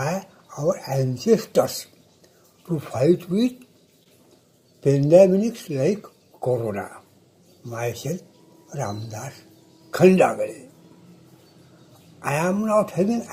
by our ancestors to fight with pandemics like corona. Myself, Ramdas Khandagde. I am not having